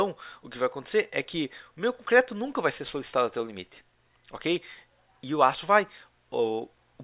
o que vai acontecer é que o meu concreto nunca vai ser solicitado até o limite, ok? E o aço vai. O, o